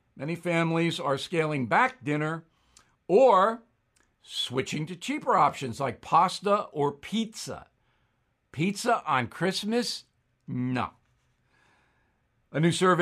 many families are scaling back dinner or switching to cheaper options like pasta or pizza. Pizza on Christmas no. A new survey